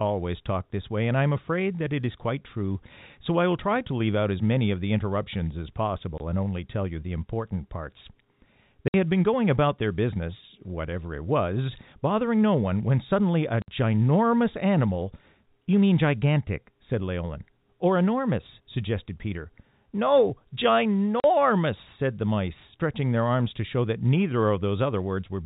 always talk this way, and I am afraid that it is quite true, so I will try to leave out as many of the interruptions as possible and only tell you the important parts. They had been going about their business, whatever it was, bothering no one, when suddenly a ginormous animal. You mean gigantic, said Leolin. Or enormous, suggested Peter. No, ginormous, said the mice, stretching their arms to show that neither of those other words were